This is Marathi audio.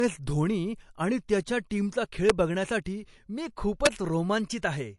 धोणी आणि त्याच्या टीमचा खेळ बघण्यासाठी मी खूपच रोमांचित आहे!